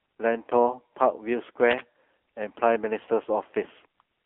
Lentor Parkview Square and Prime Minister's Office